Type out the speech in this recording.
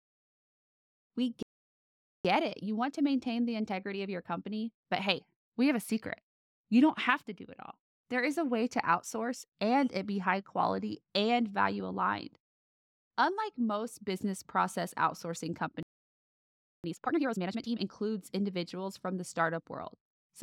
we get it. You want to maintain the integrity of your company, but hey, we have a secret. You don't have to do it all. There is a way to outsource and it be high quality and value aligned. Unlike most business process outsourcing companies, Partner Hero's management team includes individuals from the startup world. So